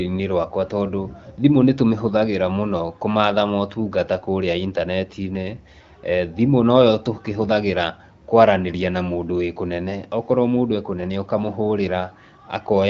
rwakwa tondũ thimũ nĩ tũmĩhũthagĩra mũno kũmatha motungata kũrĩa itaneti-inĩ. Thimũ no yo tũhũthagĩra kwaranĩria na mũndũ wĩ kũnene. Akorwo mũndũ ekũnene ũkamũhũrĩra akoya